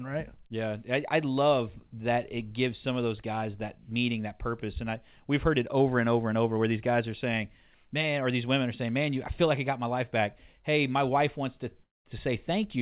right?" Yeah, I, I, love that it gives some of those guys that meaning, that purpose, and I we've heard it over and over and over where these guys are saying, "Man," or these women are saying, "Man, you, I feel like I got my life back." Hey, my wife wants to to say thank